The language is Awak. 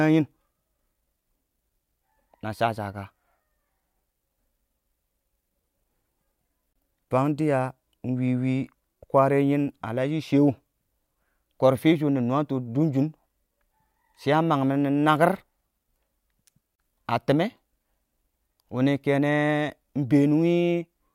yɪn na sha shaka? Fang dɪya ingwiwi kwaren yɪn iɪng ngallashi shewu kortishn nɪ nwətɔ dunsin shɪ a mangmine nakira tɪmmɛ wini kengne ingbeen wɪɪ